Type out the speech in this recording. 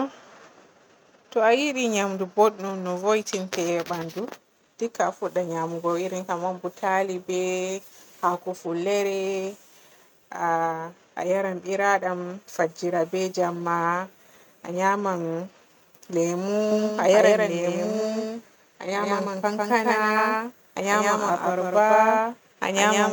To a yiɗi nyamdu bodɗum no vo'itinte banndu dikka a fudda nyamugo iri kaman butali be haako fullere, aah-a yaran biradam, fajjira be jemma, a nyaman lemo, a yaran lemo, a nyaman kankana, a nyaman abarba, a nyaman